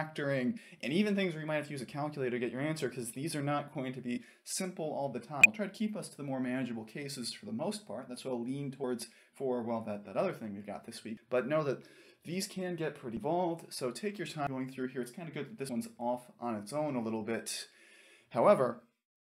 factoring, and even things where you might have to use a calculator to get your answer, because these are not going to be simple all the time. I'll try to keep us to the more manageable cases for the most part. That's what I'll lean towards for, well, that, that other thing we've got this week. But know that these can get pretty involved, so take your time going through here. It's kind of good that this one's off on its own a little bit. However,